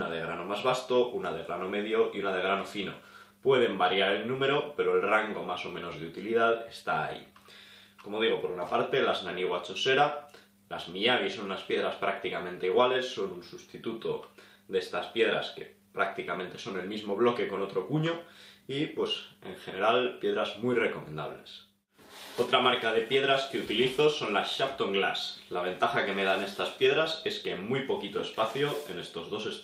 de grano más vasto, una de grano medio y una de grano fino Pueden variar el número, pero el rango más o menos de utilidad está ahí. Como digo, por una parte, las Naniwa Chosera, las miyagi son unas piedras prácticamente iguales, son un sustituto de estas piedras que prácticamente son el mismo bloque con otro cuño, y pues en general piedras muy recomendables. Otra marca de piedras que utilizo son las Shapton Glass. La ventaja que me dan estas piedras es que en muy poquito espacio, en estos dos